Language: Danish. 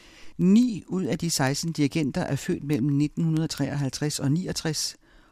9 ud af de 16 dirigenter er født mellem 1953 og 69,